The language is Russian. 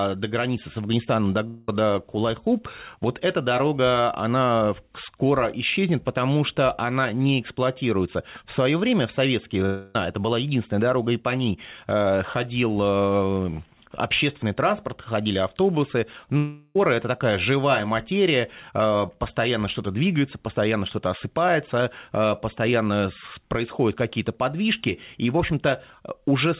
до границы с Афганистаном, до города Кулайхуб, вот эта дорога, она скоро исчезнет, потому что она не эксплуатируется. В свое время, в советские времена, это была единственная дорога, и по ней э, ходил... Э, общественный транспорт, ходили автобусы, но горы — это такая живая материя, э, постоянно что-то двигается, постоянно что-то осыпается, э, постоянно происходят какие-то подвижки, и, в общем-то, э, уже